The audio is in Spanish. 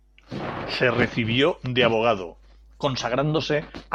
Se recibió de abogado, consagrándose